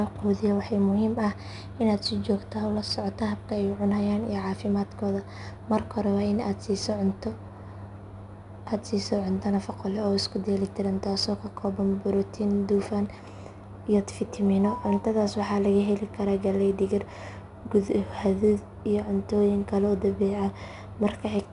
loo quudiyo waxaa muhiim ah in aad si joogto ah ula socoto habka ay u cunayaan iyo caafimaadkooda. Marka hore waa in aad siiso cunto nafaqo leh oo isku dheelitiran, taasoo ka kooban borotiin, dufan iyo fiitamiino. Cuntadaas waxaa laga heli karaa galley, digir, hadhuudh iyo cuntooyin kale oo dabiici ah. Marka xigta